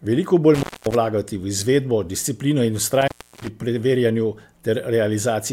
Veliko bolj vlagati v izvedbo, disciplino in vztrajnost preverjanju ter realizaciji